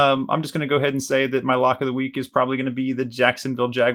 um, I'm just going to go ahead and say that my lock of the week is probably going to be the Jacksonville Jaguars